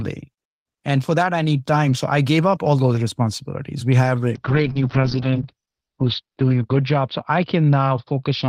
family. And for that, I need time. So I gave up all those responsibilities. We have a great new president who's doing a good job. So I can now focus